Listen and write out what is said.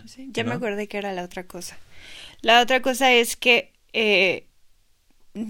ya me acordé que era la otra cosa. La otra cosa es que eh, de